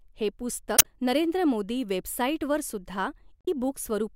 हे पुस्तक Narendra Modi website वरसुद्धा book